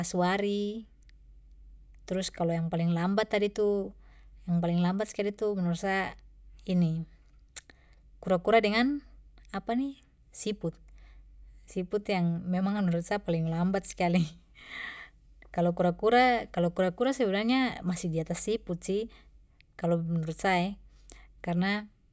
kaswari. Terus kalo yang paling lambat tadi tu, yang paling lambat sekali tu menurut sa. kura kura dengan siput. Siput yang memang menurut saya paling lambat sekali. Kalo kura-kura, kalo kura-kura sebenarnya masih di atas siput sih, kalo menurut sa e, karena